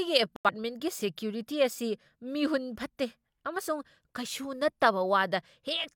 ꯑꯦꯄꯥꯔꯠꯃꯦꯟꯠꯀꯤ security ꯑꯁꯤ ꯃꯤꯍꯨꯟ ꯐꯠꯇꯦ ꯑꯃꯁꯨꯡ ꯀꯩꯁꯨ ꯅꯠꯇꯕ ꯋꯥꯗ ꯍꯦꯛꯇ